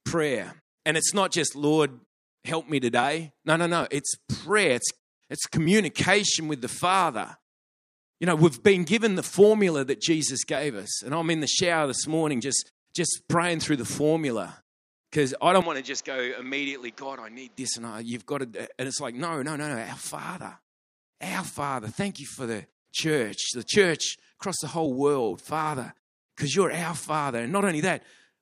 Prayer. And it's not just, Lord, help me today. No, no, no. It's prayer, it's, it's communication with the Father. You know, we've been given the formula that Jesus gave us. And I'm in the shower this morning just, just praying through the formula because I don't want to just go immediately, God, I need this. And I, you've got to. And it's like, no, no, no, no. Our Father, our Father, thank you for the church, the church across the whole world. Father, because you're our Father. And not only that,